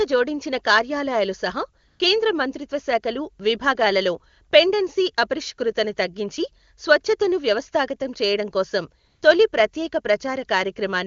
జోడించిన కార్యాలయాలు సహా కేంద్ర మంత్రిత్వశాఖలు విభాగాలలో పెండెన్సీ అపరిష్కృతని తగ్గించి, స్వచ్ఛతను వ్యవస్థాగతం చేయడం కోసం తొలి ప్రత్యేక ప్రచార కార్యక్రమాన్ని